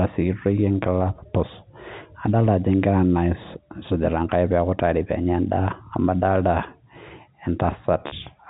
sikitoi wenkila pus adolita ajo nkera naisujita nkaek pee eku tayari pee enya enadd ,amu idolita entasat